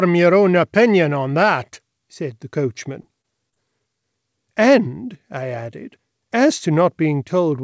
your own opinion on that, said the coachman. And, I added, as to not being told